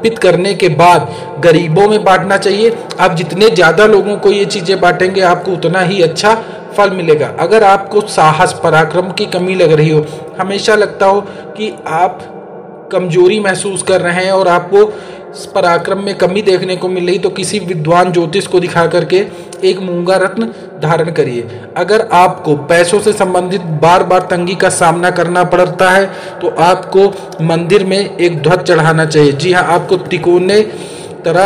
करने के बाद गरीबों में बांटना चाहिए आप जितने ज़्यादा लोगों को ये चीज़ें बांटेंगे आपको उतना ही अच्छा फल मिलेगा अगर आपको साहस पराक्रम की कमी लग रही हो हमेशा लगता हो कि आप कमजोरी महसूस कर रहे हैं और आपको पराक्रम में कमी देखने को मिल रही तो किसी विद्वान ज्योतिष को दिखा करके एक मूंगा रत्न धारण करिए अगर आपको पैसों से संबंधित बार बार तंगी का सामना करना पड़ता है तो आपको मंदिर में एक ध्वज चढ़ाना चाहिए जी हाँ आपको तिकोने तरह